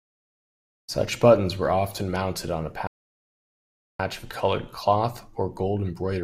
Such buttons were often mounted on a patch of coloured cloth or gold embroidery.